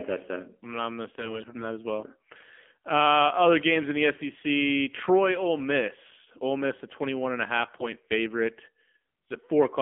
to touch that. I'm, I'm going to stay away from that as well. Uh, other games in the SEC Troy Ole Miss. Ole Miss, a 21 and a half point favorite. It's at 4